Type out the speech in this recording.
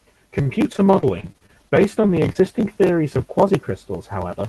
Computer modeling, based on the existing theories of quasicrystals, however,